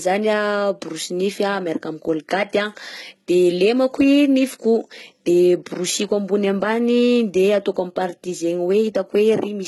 zany a borosy nify miaraka amin'ny colgate de lemako nifiko, de borosiko ambony ambany, de ataoko amin'ny partie zegny hoe hitako hoe rÿ misy